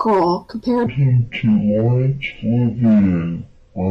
Kroll compared him to Laurence Olivier,